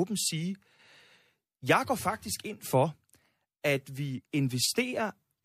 åbent sige, jeg går faktisk ind for, at vi investerer